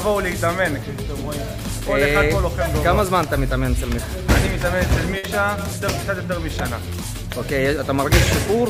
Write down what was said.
תבואו להתאמן, כפי שאתם רואים. כל אחד אה, פה לוחם גבוה. כמה זמן אתה מתאמן אצל מיכה? אני מתאמן אצל מישה קצת יותר משנה. אוקיי, okay, אתה מרגיש שיפור?